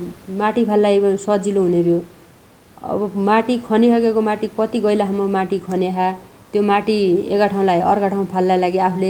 माटी फाल्लाइ सजिलो हुनेभ्यो । अब माटी खनिसगेगो माटी कति गैलासम्म माटी खन्याछ त्यो माटी एगाठाउलाहै अर्खा ठाउ फाल्लाइ लागि आफुले